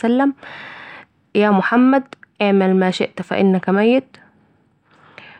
وسلم ، يا محمد أعمل ما شئت فأنك ميت